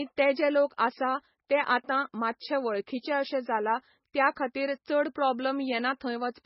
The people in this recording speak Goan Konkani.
ते जे लोक आसा ते आतां मातशे वळखीचे अशे जाला, त्या खातीर चड प्रोब्लम येना थंय वचपाक.